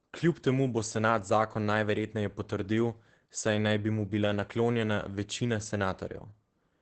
Kljub temu bo senat zakon najverjetneje potrdil, saj naj bi mu bila naklonjena večina senatorjev.